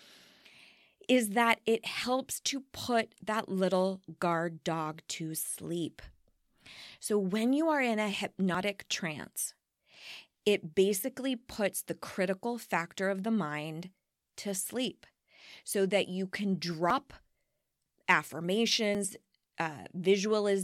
is that it helps to put that little guard dog to sleep. So, when you are in a hypnotic trance, it basically puts the critical factor of the mind to sleep so that you can drop affirmations, uh,